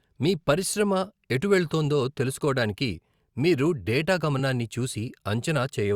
మీ పరిశ్రమ ఎటు వెళుతోందో తెలుసుకోవడానికి మీరు డేటా గమనాన్ని చూసి అంచనా